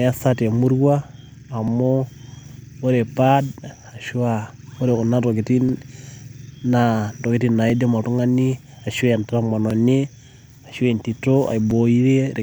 temurua amu ore pad ashu ore kuna tokiting',naa ntokiting' naidim oltung'ani ashu entomononi, ashu entito aiboorie